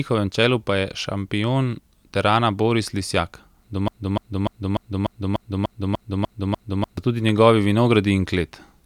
njihovem čelu pa je šampion terana Boris Lisjak, doma tudi njegovi vinogradi in klet.